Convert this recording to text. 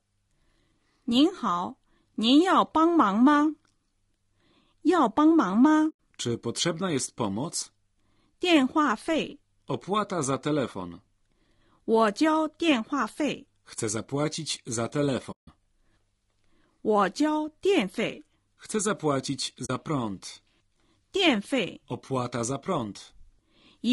Czy potrzebna jest pomoc? Opłata za telefon. Chcę zapłacić za telefon. 我交电费。Chcę zapłacić za prąd. 电费 Opłata za prąd.